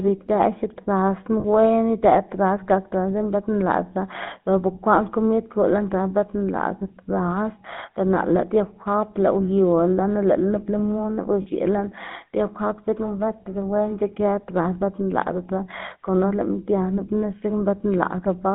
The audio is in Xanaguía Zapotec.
idëꞌ xitrasma wen idëꞌ trasd gakdo lën gak bët nlaꞌda tras bela bukwaꞌn komid kulá lën trasd bët nlaꞌda trasd be nanlá lëꞌ diafap lëꞌ uyula lonu lëꞌ nup limun lëꞌ ux̱ila lëꞌ diafap dzekna bët wen ic̲h̲ikë trasd bët nlaꞌda trasd konda or lëꞌma gia nup nis dzekna bët nlaꞌda